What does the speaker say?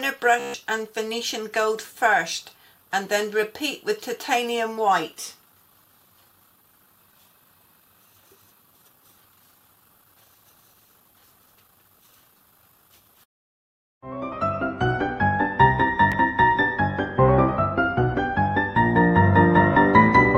brush and Venetian gold first and then repeat with titanium white.